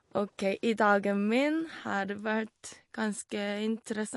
OK, i dagen min har vært ganske interessant.